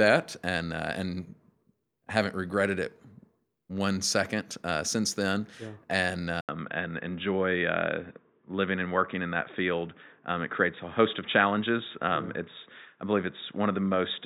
that and, uh, and haven't regretted it one second uh, since then yeah. and, um, and enjoy uh, living and working in that field. Um, it creates a host of challenges. Um, hmm. It's, I believe, it's one of the most